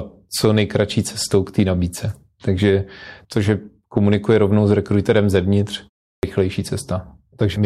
co nejkratší cestou k té nabídce. Takže to, že komunikuje rovnou s rekruterem zevnitř, rychlejší cesta. Takže my